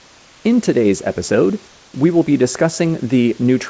In today's episode, we will be discussing the